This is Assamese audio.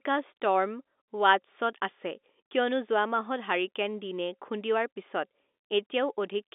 ষ্টৰ্ম ৱাট্চত আছে, কিয়নো যোৱা মাহত হাৰিকেন ডিনে খুন্দিওৱাৰ পিছত এতিয়াও অধিক